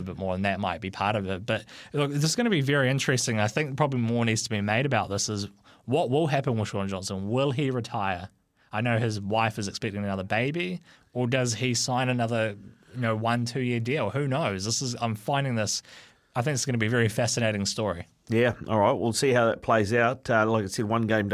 bit more, and that might be part of it. But look, this is going to be very interesting. I think probably more needs to be made about this is what will happen with Shaun Johnson? Will he retire? I know his wife is expecting another baby, or does he sign another, you know, one two year deal? Who knows? This is I'm finding this. I think it's going to be a very fascinating story. Yeah, all right. We'll see how that plays out. Uh, like I said, one game